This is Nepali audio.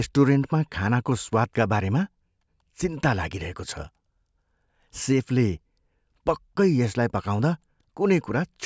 रेस्टुरेन्टमा खानाको स्वादका बारेमा चिन्ता लागिरहेको छ। सेफले पक्कै यसलाई पकाउँदा कुनै कुरा